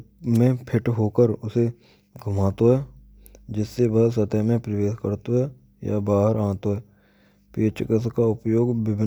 mein phit hokar use ghumato hay. Jisee vah sataah mein pravesh karato hay ya bahaar aato hay. Pechkas ka upyog vibhnn